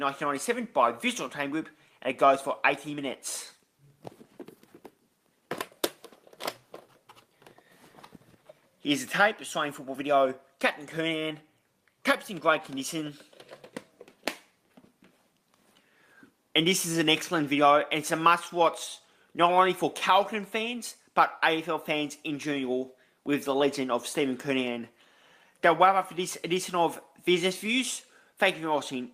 1997 by Visual Team Group, and it goes for 80 minutes. Here's a tape, Australian football video, Captain Kernahan, caps in great condition, and this is an excellent video. It's a must watch not only for Carlton fans, but AFL fans in general with the legend of Stephen Kernahan. That wrap up for this edition of VHS Reviews. Thank you for watching.